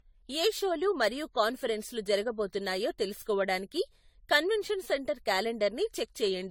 ఏ షోలు మరియు కాన్ఫరెన్స్లు జరగబోతున్నాయో తెలుసుకోవడానికి కన్వెన్షన్ సెంటర్ క్యాలెండర్ని చెక్ చేయండి.